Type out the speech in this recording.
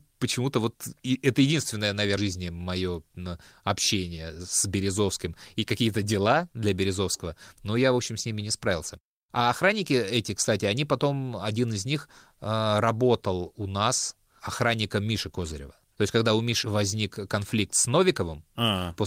почему-то вот и это единственное, наверное, жизни мое общение с Березовским и какие-то дела для Березовского, но я, в общем, с ними не справился. А охранники эти, кстати, они потом, один из них э, работал у нас охранником Миши Козырева. То есть, когда у Миши возник конфликт с Новиковым А-а. после